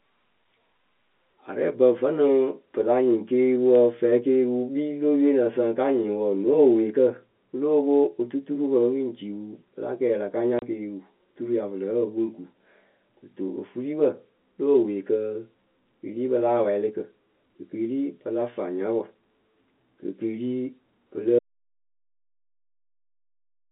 Arɛɛbǝ vǝ́nɨ pɨ la nyɩŋ keeriwǝ, fɛɛ keeriwʊ kpii le yɨwe ŋ nq sǝŋ ka nyɩŋ wǝǝ ne eweekǝ Kɨ lóo pwo otuturupǝ pɨ ŋ ci wǝ pɨla kɛɛ la ka nya keeriu turu pɨ ya pɨ lǝ́ǝ pǝ pɨ ŋ ku Kɨto ofuripǝ le eweekǝ kɨri pɨla awɛɛlɩkǝ, ŋkɨ kɨ ri pɨla faanyawǝ ŋkɨ kɨ ri pɨlǝ.